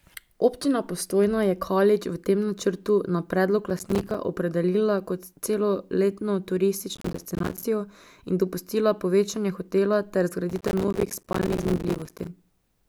Občina Postojna je Kalič v tem načrtu na predlog lastnika opredelila kot celoletno turistično destinacijo in dopustila povečanje hotela ter zgraditev novih spalnih zmogljivosti.